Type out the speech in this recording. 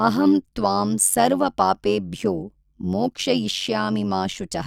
ಅಹಂ ತ್ವಾಂ ಸರ್ವ ಪಾಪೇಭ್ಯೋ ಮೋಕ್ಷಯಿಷ್ಯಾಮಿ ಮಾ ಶುಚಃ.